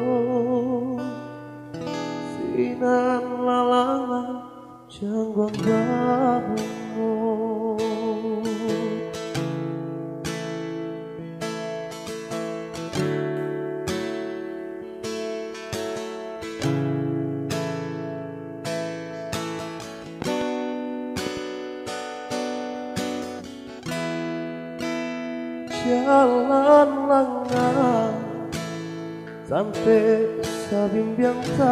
jalan lengang Sampai yang